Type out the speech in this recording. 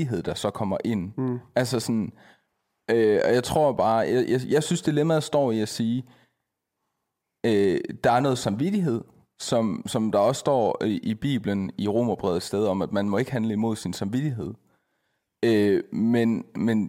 der så kommer ind? Mm. Altså sådan, øh, og jeg tror bare, jeg, jeg, jeg synes dilemmaet står i at sige, øh, der er noget samvittighed, som, som der også står i, i Bibelen i Romerbrevet sted om, at man må ikke handle imod sin samvittighed. Øh, men, men,